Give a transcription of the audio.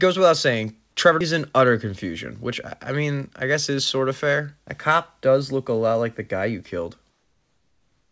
goes without saying, Trevor is in utter confusion, which, I mean, I guess is sort of fair. A cop does look a lot like the guy you killed.